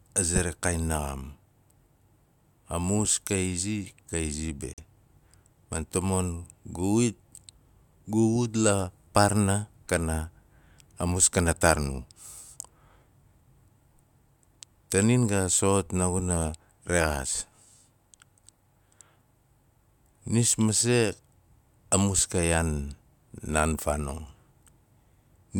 aze ra kaain inaxamam. A mus ka izi ka izi be. Man tamon gu wut la paarna, a mus kana taar nur. Tanum ga soxot naaguna rexaas, nis mase, a mus ka yaan naan faanong.